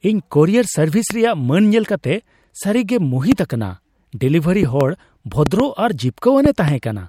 ᱤᱧ courier service ᱨᱮᱭᱟᱜ ᱢᱟᱹᱱ ᱧᱮᱞ ᱠᱟᱛᱮ ᱥᱟᱹᱨᱤ ᱜᱤᱧ ᱢᱩᱦᱤᱛ ᱟᱠᱟᱱᱟ ᱾ ᱰᱮᱞᱤᱵᱷᱟᱨᱤ ᱦᱚᱲ ᱵᱷᱚᱫᱨᱚ ᱟᱨ ᱡᱤᱯᱠᱟᱹᱣᱟᱱᱮ ᱛᱟᱦᱮᱸ ᱠᱟᱱᱟ ᱾